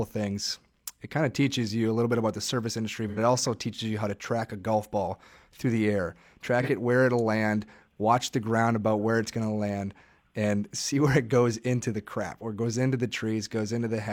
things it kind of teaches you a little bit about the service industry, it also teaches you how to track a golf ball through the air, track it where it'll land, watch the ground about where it's going to land, and see where it goes into the crap or goes into the trees, goes into the